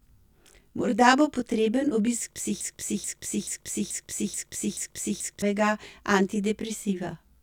Morda bo potreben obisk psihiatra, pravega antidepresiva.